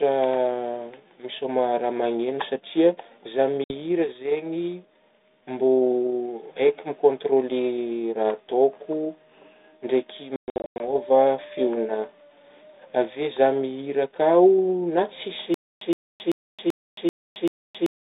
misôma raha manegno satria zah mihira zegny mbô haiko m-controler raha ataoko ndraiky magnôvagnôva feognà, avy eo zah mihira kao na tsisy ataoko